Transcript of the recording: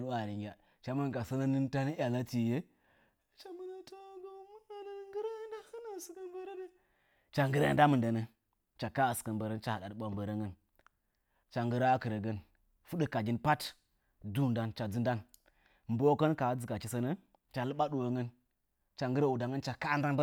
uyə rɨngyəə, hɨchə monə təsənənɨn tom yələtɨye, hɨchə monə gəumungyələn wə, nggɨrəə nɗə hɨmə səkə mɓərənə, hɨche nggɨrə nɗə mɨnɗənə nɗə mɨnɗənə hɨchə kəə əsɨkə mɓərə hɨchə həɗɨ ɓwə mɓərəngən, hɨchə nggɨrəə kɨrəgən, fɨɗəəu kəɗɨn pət hɨche nggɨrəə kɨregən, mɓoəkən kə hə ɗzɨkəchɨ sənə hɨchə lɨɓə ɗɨwongən hɨchə nggɨrə uɗəngən chə kə'ə nɗə